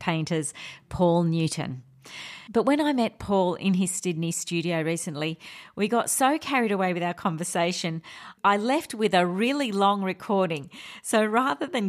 painters, Paul Newton. But when I met Paul in his Sydney studio recently, we got so carried away with our conversation, I left with a really long recording. So rather than